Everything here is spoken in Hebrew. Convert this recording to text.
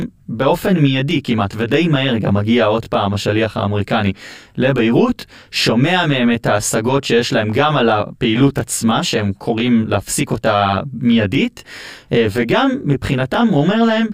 באופן מיידי כמעט, ודי מהר גם מגיע עוד פעם השליח האמריקני לביירות, שומע מהם את ההשגות שיש להם גם על הפעילות עצמה, שהם קוראים להפסיק אותה מיידית, אה, וגם מבחינתם הוא אומר להם,